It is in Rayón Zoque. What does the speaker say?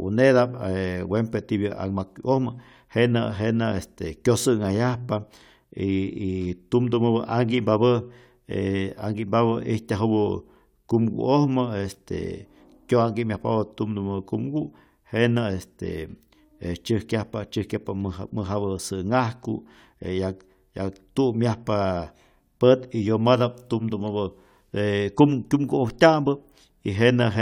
uneta'p e wempe tipyä anhmakyu'ojmä, jenä' jenä este kyosä'nhajyajpa y y tumtumäpä anhki'mpapä' e anhki'mpapä ijtyajupä kumku'ojmä este kyo'anhki'myajpapä tumtumäpä kumku', jenä este e tzyäjkyajpa tzyäjkyajpa mäja mäjapä sä'nhajku, e 'yak 'yaktu'myajpa pät y yomota'p tumtumäpä e kum kyumku'ojtya'mpä, y jenä